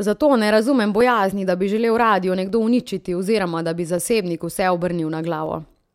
Zato ne razumem bojazni, da bi želel radio nekdo uničiti oziroma da bi zasebnik vse obrnil na glavo.